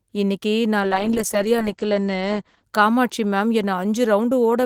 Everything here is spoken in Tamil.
இன்னக்கி நான் லைன்ல சரியா நிக்கலன்னு, காமாட்சி மேம் என்ன அஞ்சு ரவுண்டு ஓட